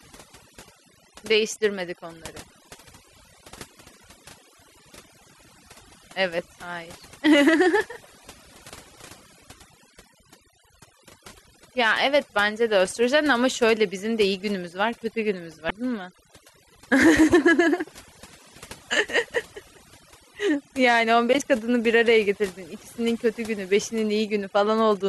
Değiştirmedik onları. Evet, hayır. Ya evet bence de östrojen ama şöyle bizim de iyi günümüz var, kötü günümüz var anladın mı? Yani 15 kadını bir araya getirdin. İkisinin kötü günü, beşinin iyi günü falan olduğu